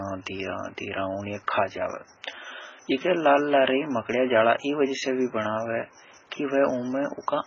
धीरा धीरा उन्ही ये खा जावे। ईके लाललारी मकड़िया जाला इन वजह से भी बना हुआ है कि वह उम्में उका